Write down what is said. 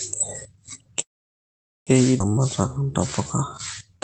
keirim ilaramatak ntapuka